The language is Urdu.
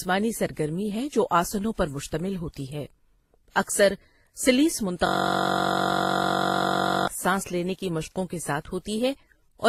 جسمانی سرگرمی ہے جو آسنوں پر مشتمل ہوتی ہے اکثر سلیس منتقلیوں سانس لینے کی مشقوں کے ساتھ ہوتی ہے اور